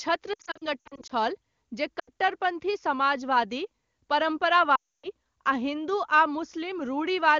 छत्र संगठन छल, जे कट्टरपन्थी समाजवादी, परम्परावादी, आ हिन्दू आ मुस्लिम रूढ़िवादी